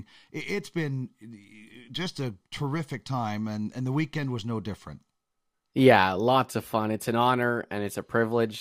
It's been just a terrific time, and, and the weekend was no different. Yeah, lots of fun. It's an honor and it's a privilege.